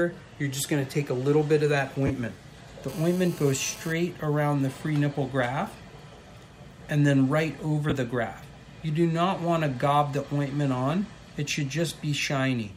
you're just gonna take a little bit of that ointment. The ointment goes straight around the free nipple graft and then right over the graft. You do not want to gob the ointment on. It should just be shiny.